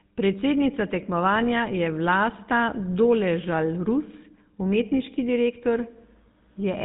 Predsednica tekmovanja je Vlasta Doležal Rus, umetniški direktor je